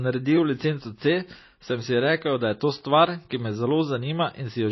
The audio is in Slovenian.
naredil licenco C, sem si rekel, da je to stvar, ki me zelo zanima in si jo